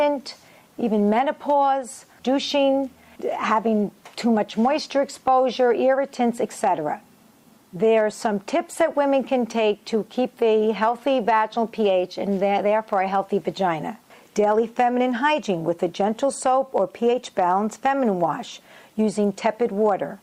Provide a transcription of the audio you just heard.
even menopause, douching, having too much moisture exposure, irritants, etc. There are some tips that women can take to keep a healthy vaginal pH and therefore a healthy vagina. Daily feminine hygiene with a gentle soap or pH balanced feminine wash using tepid water.